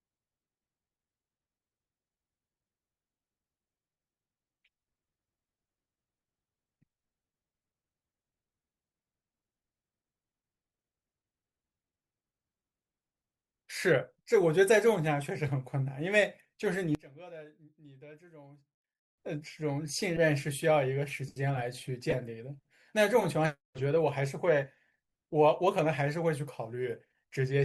是，这我觉得在这种情况下确实很困难，因为就是你整个的你你的这种呃这种信任是需要一个时间来去建立的。那这种情况下，我觉得我还是会，我我可能还是会去考虑直接